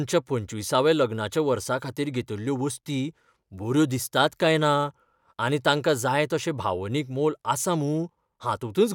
आमच्या पंचवीसव्या लग्नाच्या वर्साखातीर घेतिल्ल्यो वस्ती बऱ्यो दिसतात काय ना आनी तांकां जाय तशें भावनीक मोल आसा मूं हातूंतच